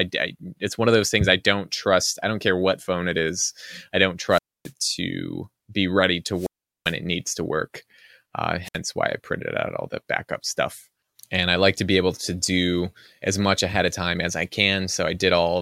I, it's one of those things I don't trust. I don't care what phone it is, I don't trust to be ready to it needs to work. Uh, hence why I printed out all the backup stuff. And I like to be able to do as much ahead of time as I can. So I did all